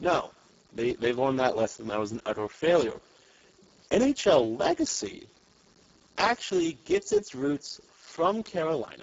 No, they, they learned that lesson. That was an utter failure. NHL Legacy actually gets its roots from Carolina